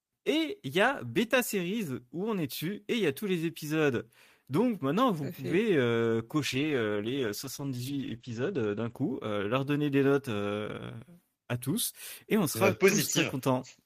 Et il y a Beta Series où on est dessus. Et il y a tous les épisodes. Donc maintenant, vous pouvez euh, cocher les 78 épisodes d'un coup, leur donner des notes à tous. Et on sera très contents.